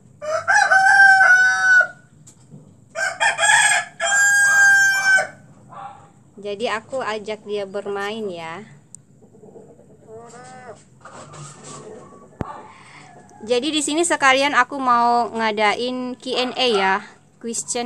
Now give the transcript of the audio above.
Jadi aku ajak dia bermain ya jadi di sini sekalian aku mau ngadain Q&A ya, question